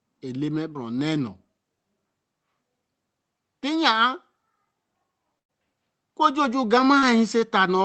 eleme bara onne nu ti ye ar o ku ju ju ka maā yi oso e ta nu